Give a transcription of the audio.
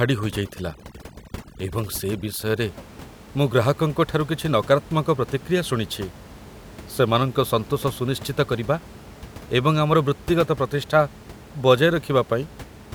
ଛାଡ଼ି ହୋଇଯାଇଥିଲା ଏବଂ ସେ ବିଷୟରେ ମୁଁ ଗ୍ରାହକଙ୍କଠାରୁ କିଛି ନକାରାତ୍ମକ ପ୍ରତିକ୍ରିୟା ଶୁଣିଛି। ସେମାନଙ୍କ ସନ୍ତୋଷ ସୁନିଶ୍ଚିତ କରିବା ଏବଂ ଆମର ବୃତ୍ତିଗତ ପ୍ରତିଷ୍ଠା ବଜାୟ ରଖିବା ପାଇଁ